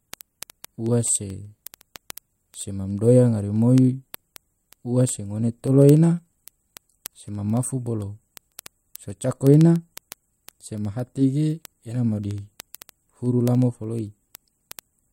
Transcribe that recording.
ua se sema doya ngarimoi ua se ngone tolo ena sema mafu bolo so cako ena sema hate gee ena madihuru lamo foloi.